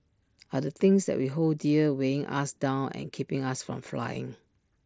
are the things that we hold dear weighing us down and keeping us from flying